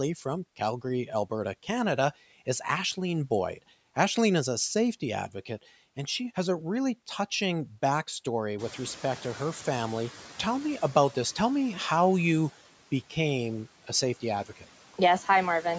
from Calgary, Alberta, Canada, is Ashleen Boyd. Ashleen is a safety advocate, and she has a really touching backstory with respect to her family. Tell me about this. Tell me how you became a safety advocate. Yes. Hi, Marvin.